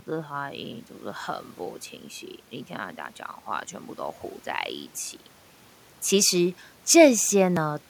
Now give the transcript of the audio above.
字发音就是很不清晰，你听人家讲话全部都糊在一起。其实这些呢，